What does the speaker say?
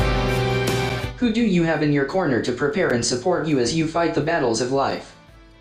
Who do you have in your corner to prepare and support you as you fight the battles of life?